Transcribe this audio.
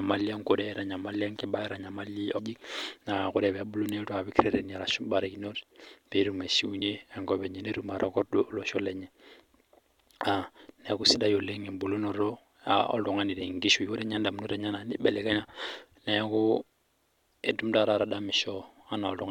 enyamali enkure eeta enyamali oo inkajijik ore pee ebulu nelotu apik irereni ashu ibarakinot, netum atokordu olosho lenye neeku sidai oleng ebulunoto oltung'ani tenkishu ore ninye idamunot enyanak neeku etum taata atadamisho enaa